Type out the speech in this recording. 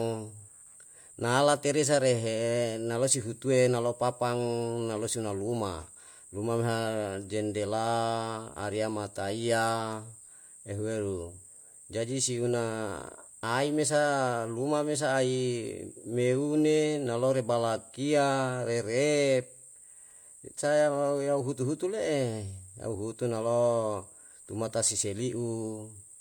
nala terisa rehe nalo si hutuwe nalo papang, nalo si una luma. Luma me ha jendela, ariya mataiya, ehueru, jaji si huna aimesa luma mesa ai mehune na lore balakiya, re rep, saero yau hutu hutu le'e, yau hutu nalo'o tumata si seli'u,